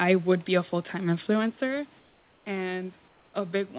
I would be a full time influencer and a big